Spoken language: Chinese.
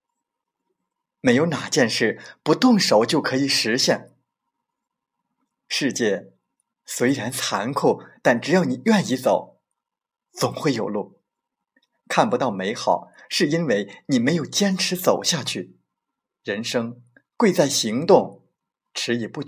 没有哪件事不动手就可以实现。世界虽然残酷，但只要你愿意走，总会有路。看不到美好，是因为你没有坚持走下去。人生贵在行动，迟疑不